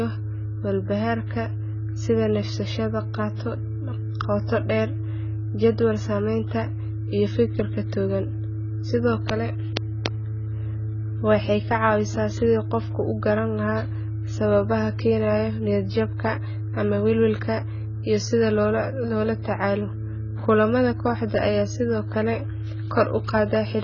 walbahaarka sida neefsashada qoto dheer, jadwal samaynta, iyo fikirka togan. Sidoo kale waxay ka caawiyaan sidii qofku u garan lahaa sababaha keenaya niyadjabka ama welwelka iyo sida loola tacaalo. Kulamada kooxda ayaa sidoo kale kor u qaada